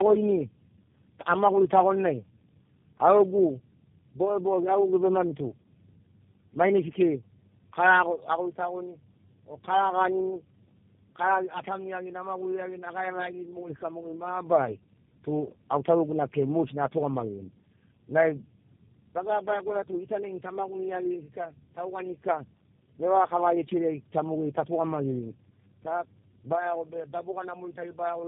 ini a maḡuritaḡoni nai auḡegu boḡeboḡe au ḡegu vemami tu mainai kekei kara aḡoi- aḡoitaḡoni o kara aḡanini, kara ḡe- atanu iaḡini amaḡuri- iaḡini aḡareva iaḡini moḡeri kika moḡeri mabarari tu au tauḡeguna kekei moḡesina atuḡamaḡirini, nai dagara baregona tu ḡita na ini tamaḡuri- iaḡirini kika tauḡani kika vevaḡakava rekeriai kika moḡeri ta tuḡamaḡirini tara bara iaḡo be dabuḡa namori tari bara